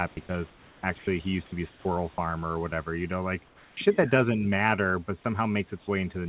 because actually he used to be a squirrel farmer or whatever you know like shit yeah. that doesn't matter but somehow makes its way into the